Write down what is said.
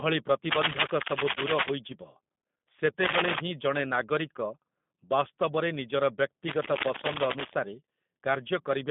ଏଭଳି ପ୍ରତିବନ୍ଧକ ସବୁ ଦୂର ହୋଇଯିବ, ସେତେବେଳେ ହିଁ ଜଣେ ନାଗରିକ ବାସ୍ତବରେ ନିଜର ବ୍ୟକ୍ତିଗତ ପସନ୍ଦ ଅନୁସାରେ କାର୍ଯ୍ୟ କରିବେ